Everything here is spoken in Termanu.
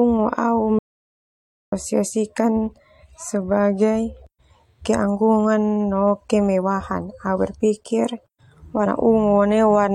ungu ah au mengasosiasikan sebagai keanggunan no kemewahan, warna ungu nia warna